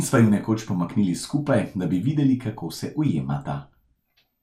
sva ju nekoč pomaknili skupaj, da bi videli, kako se ujemata.